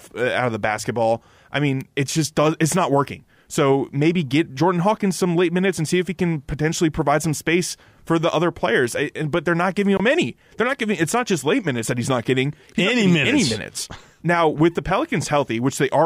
the uh, out of the basketball. I mean, it's just does it's not working. So maybe get Jordan Hawkins some late minutes and see if he can potentially provide some space for the other players. I, but they're not giving him any. They're not giving. It's not just late minutes that he's not getting. He's any not minutes. Any minutes. Now, with the Pelicans healthy, which they are